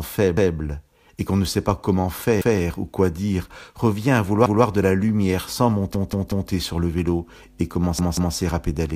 faible, et qu'on ne sait pas comment faire ou quoi dire, revient à vouloir de la lumière sans monter sur le vélo et commencer à pédaler.